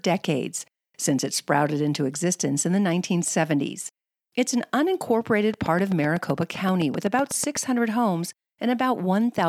decades since it sprouted into existence in the 1970s. It's an unincorporated part of Maricopa County with about 600 homes and about 1,000